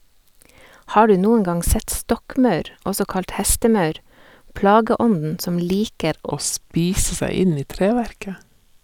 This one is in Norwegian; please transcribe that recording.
Har du noen gang sett stokkmaur , også kalt hestemaur, plageånden som liker å spise seg inn i treverket?